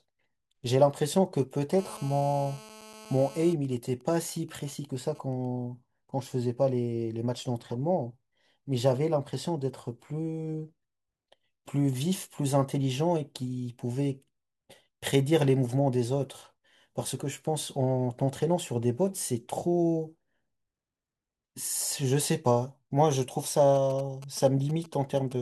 J'ai l'impression que peut-être mon, mon aim, il était pas si précis que ça quand, quand je faisais pas les, les matchs d'entraînement, mais j'avais l'impression d'être plus, plus vif, plus intelligent et qui pouvait prédire les mouvements des autres. Parce que je pense en t'entraînant sur des bots, c'est trop c'est- Je sais pas. Moi, je trouve ça, ça me limite en termes